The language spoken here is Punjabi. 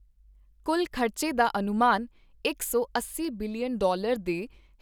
ਕੁੱਲ ਖ਼ਰਚੇ ਦਾ ਅਨੁਮਾਨ ਇਕ ਸੌ ਅੱਸੀ ਬਿਲੀਅਨ ਡਾਲਰ ਦੇ